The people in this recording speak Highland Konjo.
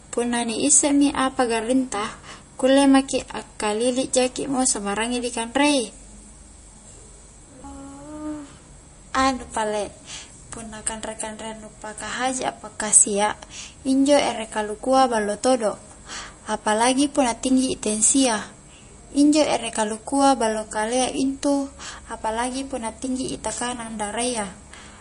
punna ni isse mi apa garring ta kulle maki a'kalili jaki mo sambarangi dikanrei anu pale punna kanre-kanreang nu paka haji a pakkasia injo ere kalukua, ballo todo apalagi punna tinggi i tensi a injo ere kalukua ballo kalia intu apalagi punna tinggi i tekanang dara iya